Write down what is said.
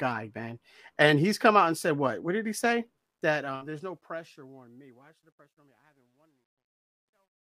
guy, man. And he's come out and said, What? What did he say? that um, there's no pressure on me. Why should the pressure on me? I haven't won anything. You know,